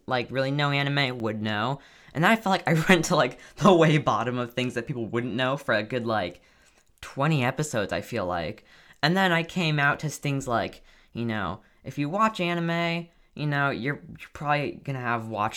like really know anime would know. And then I felt like I went to like the way bottom of things that people wouldn't know for a good like 20 episodes, I feel like. And then I came out to things like, you know, if you watch anime, you know, you're, you're probably gonna have watched